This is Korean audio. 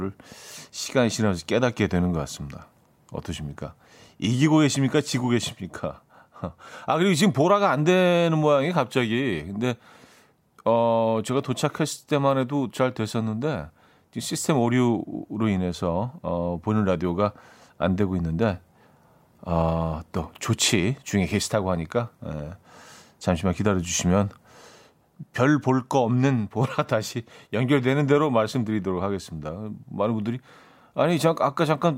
시간이 지나면서 깨닫게 되는 것 같습니다. 어떠십니까? 이기고 계십니까? 지고 계십니까? 아, 그리고 지금 보라가 안 되는 모양이 갑자기. 근데, 어, 제가 도착했을 때만 해도 잘 됐었는데, 지금 시스템 오류로 인해서, 어, 보는 라디오가 안 되고 있는데, 어, 또 조치 중에 계시다고 하니까, 예. 잠시만 기다려 주시면 별 볼 거 없는 보라 다시 연결되는 대로 말씀드리도록 하겠습니다. 많은 분들이 아니 잠 아까 잠깐